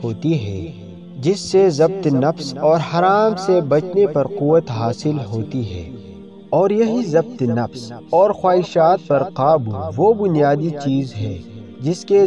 होती है जिससे जब्त नफ्स और हराम से बचने पर क़वत हासिल होती है और यही जब्त नफ्स और ख्वाहिशात पर काबू वो बुनियादी चीज़ है जिसके